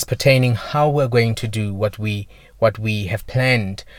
pertaining how we're going to do what we what we have planned